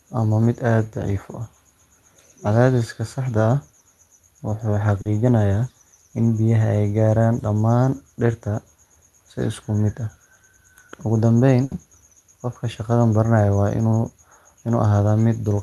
ama mid daciif u ah, cadadiska sah ah wuxu hagijinaya in dirta si iskumid ah, ogudambeyn gofka shagadan baranayo wa inu ahada mid